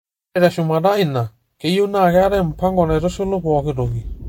Ore teshumata ina, keyiew naa keetae mpango naitushulu pooki toki.